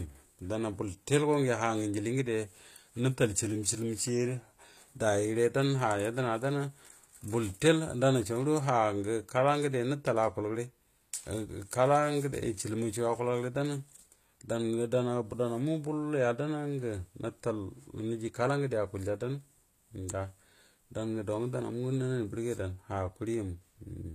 dana bul tel gode ha njili ngəde nətal chiləm chiləm chire dai yaire do na ha yadəna bul fell dansho ngudo ha ngu kala ngəde nətal akul gəre kala chilom sho akulal gəre dana-mu bu i ngiga dan ngə nətal kala ngəde akulya dan ga dangə do nga dana angə nani bəregedan ha kurimu